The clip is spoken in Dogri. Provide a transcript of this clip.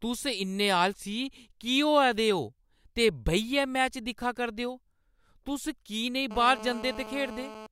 तुस इन्ने आलसी की होआ दे ओ ते बेहियै मैच दिक्खा करदे ओ? तुस की नेईं बाह्‌र जंदे ते खेढदे?